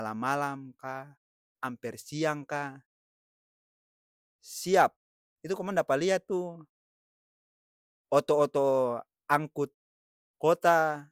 malam-malam ka, amper siang ka, siap, itu komong dapa lia tu oto-oto angkut kota,